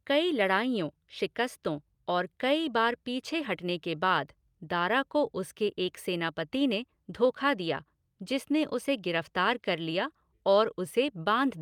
कई लड़ाइयों, शिकस्तों और कई बार पीछे हटने के बाद, दारा को उसके एक सेनापति ने धोखा दिया, जिसने उसे गिरफ्तार कर लिया और उसे बांध